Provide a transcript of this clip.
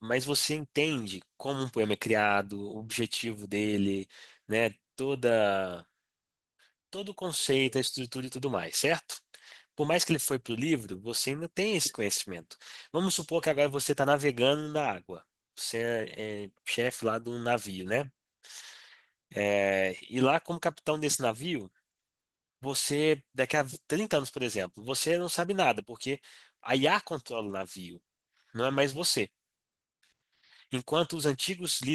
mas você entende como um poema é criado, o objetivo dele, né? Toda, todo o conceito, a estrutura e tudo mais, certo? Por mais que ele foi para o livro, você ainda tem esse conhecimento. Vamos supor que agora você está navegando na água. Você é, é chefe lá de um navio, né? É, e lá, como capitão desse navio, você, daqui a 30 anos, por exemplo, você não sabe nada, porque a IA controla o navio, não é mais você. Enquanto os antigos